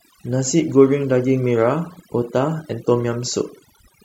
Nasi Goreng Daging Merah Otah and Tom Yam Soup